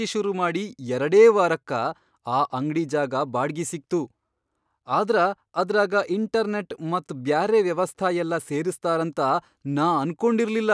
ಶುರುಮಾಡಿ ಎರಡೇ ವಾರಕ್ಕ ಆ ಅಂಗ್ಡಿ ಜಾಗ ಬಾಡ್ಗಿ ಸಿಕ್ತು, ಆದ್ರ ಅದ್ರಾಗ ಇಂಟರ್ನೆಟ್ ಮತ್ ಬ್ಯಾರೆ ವ್ಯವಸ್ಥಾ ಯೆಲ್ಲಾ ಸೇರಸ್ತಾರಂತ ನಾ ಅನ್ಕೊಂಡಿರ್ಲಿಲ್ಲಾ.